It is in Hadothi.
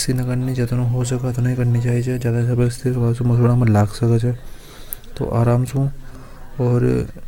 ना करनी जितना हो सके उतना ही करना चाहिए नि तो जबड़ा फट जावे नहीं करनी चाहिए तो आराम से और